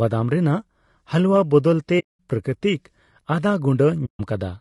ᱵᱟᱫᱟᱢ ᱨᱮᱱᱟᱜ ᱦᱟᱞᱩᱣᱟ ᱵᱚᱫᱚᱞᱛᱮ ᱯᱨᱟᱠᱨᱤᱛᱤᱠ ᱟᱫᱟ ᱜᱩᱸᱰᱟᱹ ᱧᱟᱢᱟᱠᱟᱫᱟ